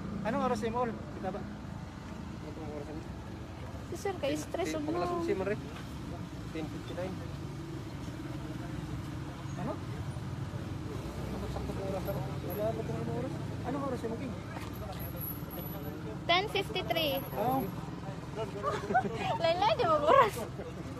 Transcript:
Anong oras imol? Kita ba? Si sir, kay stress ug mo. Paglasong si Mare. 10.59. Ano? Sakto ko oras ako. Wala ako kung ano oras. Anong oras yung maging? 10.53. Oo. Lain-lain di mo oras.